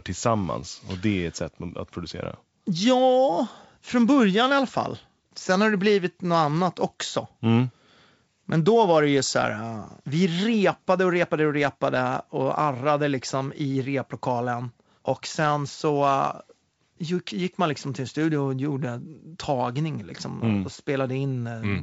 tillsammans och det är ett sätt att producera. Ja, från början i alla fall. Sen har det blivit något annat också. Mm. Men då var det ju så här, ah, vi repade och repade och repade och arrade liksom i replokalen. Och sen så ah, gick man liksom till en studio och gjorde tagning liksom, mm. och spelade in eh, mm.